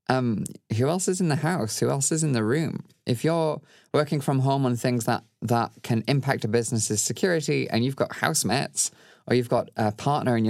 um, who else is in the house? Who else is in the room? If you're working from home on things that that can impact a business's security, and you've got housemates, or you've got a partner, and